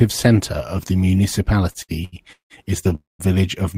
centre of the municipality is the village of